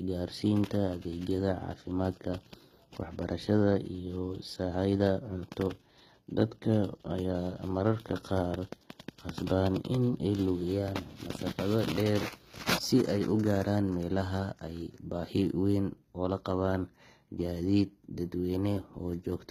gaarsiinta adeegyada caafimaadka, waxbarashada, iyo sahayda cunto. Dadka ayaa mararka qaar qasban in ay lugeeyaan masaafado dheer si ay u gaaraan meelaha ay adeegyada ka heli karaan. Waxaa kaloo jirta baahi weyn oo loo qabo gaadiid dadweyne oo joogto